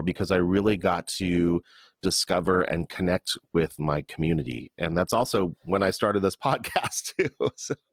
because I really got to discover and connect with my community. And that's also when I started this podcast, too. so.